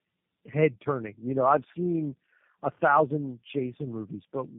head turning. You know, I've seen a thousand Jason movies, but